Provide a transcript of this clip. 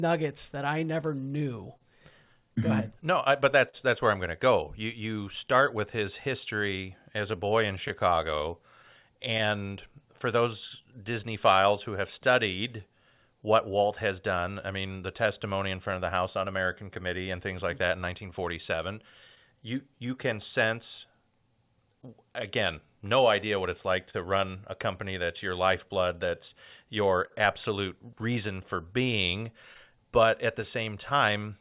nuggets that I never knew. Go mm-hmm. ahead. No, I, but that's that's where I'm going to go. You you start with his history as a boy in Chicago, and for those Disney files who have studied what Walt has done, I mean the testimony in front of the House Un-American Committee and things like that in 1947 you you can sense again no idea what it's like to run a company that's your lifeblood that's your absolute reason for being but at the same time